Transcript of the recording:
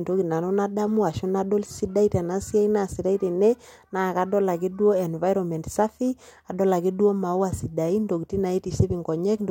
entoki nanu nadamu arashu nadol sidai tenasiai naasitai tene naa kadol ake duo environment safi adol ake duo maua sidain intokitin naaitiship inkonyek,